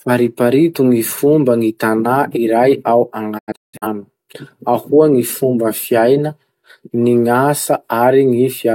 Fariparito gny fomba ny tanà iray ao agnaty rano. Ahoa gny fomba fiaigna, ny asa ary ny